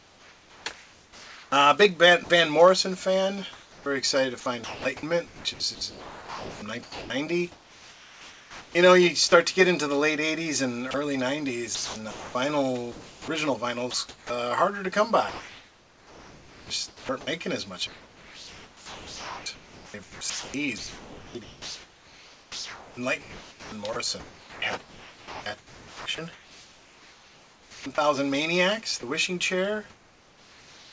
Uh, big Van Morrison fan. I was very excited to find Enlightenment, which is his uh, album from 1990. You know, you start to get into the late 80s and early 90s, and uh, vinyl, original vinyls, uh, harder to come by. Um, they just weren't making as much of it because they had phased out in favor of CDs in the late 80s. So Enlightenment, Van Morrison, very happy to add that to the collection. 10,000 Maniacs, The Wishing Chair.